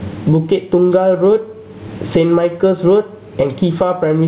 Bukit Tunggal Road Saint Michael's Road and Qifa Primary